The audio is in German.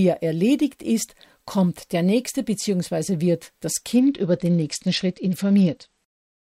der erledigt ist, kommt der Nächste bzw. wird das Kind über den nächsten Schritt informiert.